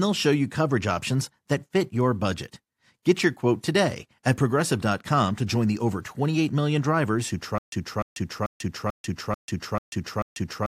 they'll show you coverage options that fit your budget. Get your quote today at progressive.com to join the over 28 million drivers who trust Affiliates.